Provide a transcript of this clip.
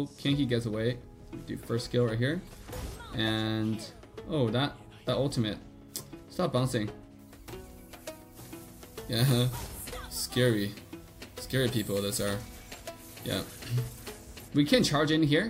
Kinky gets away. Do first skill right here. And oh that that ultimate. Stop bouncing. Yeah. Scary. Scary people those are. Yeah. We can charge in here